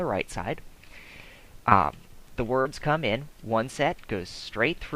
the right side. Um, the words come in, one set goes straight